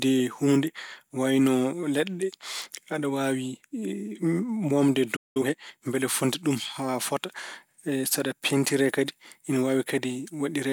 huunde wayno leɗɗe. Aɗa waawi moomde e dow he mbele fotnditde haa fota. Saɗa- peentire kadi ina waawi kadi waɗireede